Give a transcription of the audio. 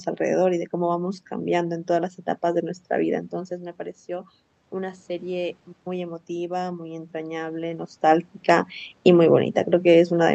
alrededor y de cómo vamos cambiando en todas las etapas de nuestra vida. Entonces me pareció una serie muy emotiva, muy entrañable, nostálgica y muy bonita. Creo que es una de